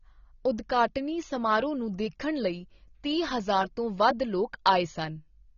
ਉਦਘਾਟਨੀ ਸਮਾਰੋਹ ਨੂੰ ਦੇਖਣ ਲਈ ਤੀਹ ਹਜ਼ਾਰ ਤੋਂ ਵੱਧ ਲੋਕ ਆਏ ਸਨ।